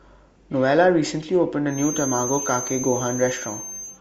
Novella recently opened A New Tamago Kake Gohan Restaurant